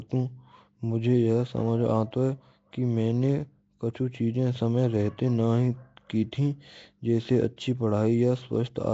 kartu hu. Mujhe yah samajh ato ki maine kuchu chijen samay rahte na hi ki thi jaise acchi padhaai ya swasth